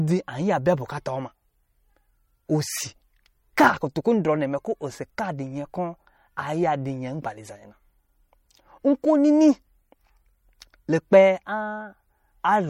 an iya biya bukata wɔ ma. Osi ka, kutum n drɔ nɛ, mɛ kɔ̄ osi ka dɔ nyɛ kɔ̄ a iya di nyɛ ngbaliiza nɛ bɔ. Nkɔ̄ nini lukpɛ aa a